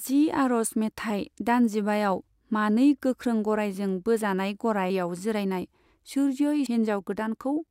जि, आरज मेथाइ दानजिबाआव मानै गोख्रों गरायजों बोजानाय गराय गारियाव जिरायनाय सुर्य हिनजाव गोदानखौ